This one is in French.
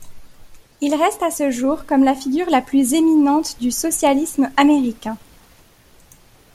Il reste à ce jour comme la figure la plus éminente du socialisme américain.